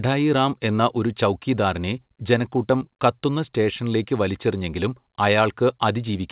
ജഠായി റാം എന്ന ഒരു ചൗക്കിദാറിനെ ജനക്കൂട്ടം കത്തുന്ന സ്റ്റേഷനിലേക്ക് വലിച്ചെറിഞ്ഞെങ്കിലും അയാൾക്ക് അതിജീവിക്കാൻ